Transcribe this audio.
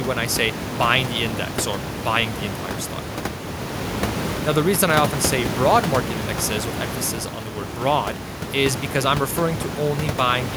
when I say buying the index or buying the entire stock market. Now, the reason I often say broad market indexes with emphasis on the word broad is because I'm referring to only buying